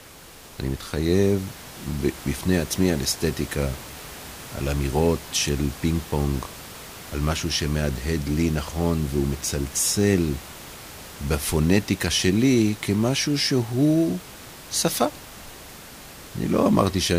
אני מתחייב בפני עצמי על אסתטיקה, על אמירות של פינג פונג, על משהו שמהדהד לי נכון והוא מצלצל בפונטיקה שלי כמשהו שהוא שפה. אני לא אמרתי שאני